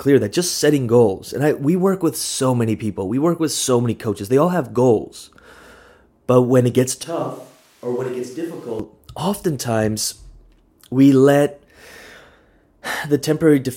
clear that just setting goals, and I, we work with so many people, we work with so many coaches, they all have goals. But when it gets tough or when it gets difficult, oftentimes we let the temporary